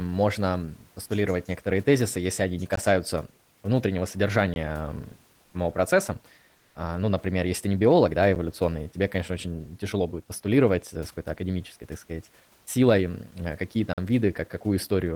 Можно постулировать некоторые тезисы, если они не касаются внутреннего содержания э, самого процесса, а, ну, например, если ты не биолог, да, эволюционный, тебе, конечно, очень тяжело будет постулировать э, с какой-то академической, так сказать, силой, э, какие там виды, как, какую историю